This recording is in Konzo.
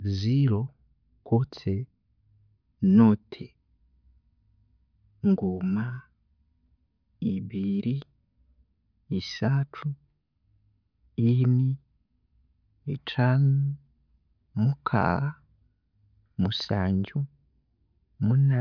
zero kutse noti, nguma, ibiri, esathu, ini, ethanu, mukagha, musangyu,